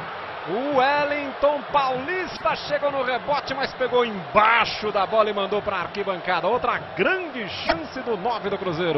O Wellington Paulista chegou no rebote, mas pegou embaixo da bola e mandou para a arquibancada. Outra grande chance do 9 do Cruzeiro.